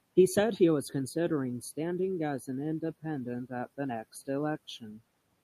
He said he was considering standing as an independent at the next election.